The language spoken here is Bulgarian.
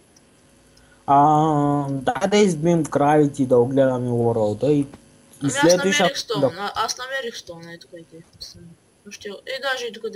А, да, да избим кравите да огледаме World и, и ами след аз намерих ще... стол, да. аз намерих стол, не тук иде. И даже и тук иде